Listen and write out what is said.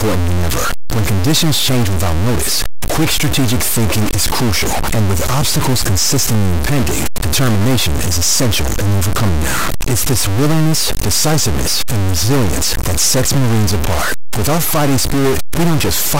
important than ever. When conditions change without notice, quick strategic thinking is crucial. And with obstacles consistently impending, determination is essential in overcoming them. It's this willingness, decisiveness, and resilience that sets Marines apart. With our fighting spirit, we don't just fight